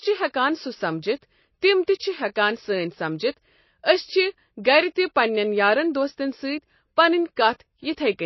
چھ ہٮ۪کان سہ سَمجِتھ تِم تہِ چھِ ہٮ۪کان سٲنۍ سَٕجِتھ أسۍ چھِ گرِ تہِ پنٛنٮ۪ن یارن دوستن سۭتۍ پنٕنۍ کتھ یتھےکٔنۍ